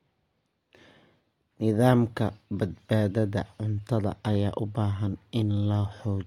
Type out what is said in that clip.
Nidaamka badbaadada cuntada ayaa u baahan in la xoojiyo.